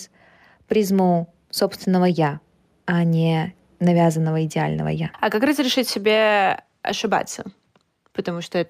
призму собственного «я», а не навязанного идеального «я». А как разрешить себе ошибаться? потому что это